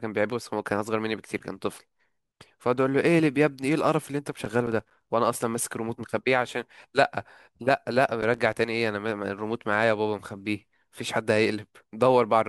كان بيحبه بس هو كان اصغر مني بكتير كان طفل فقعد اقول له ايه اللي يا ابني ايه القرف اللي انت مشغله ده وانا اصلا ماسك الريموت مخبيه عشان لا لا لا رجع تاني ايه انا م- م- الريموت معايا يا بابا مخبيه مفيش حد هيقلب دور بقى على